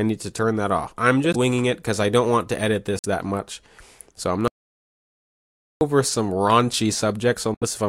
need to turn that off. I'm just winging it because I don't want to edit this that much. So I'm over some raunchy subjects on this if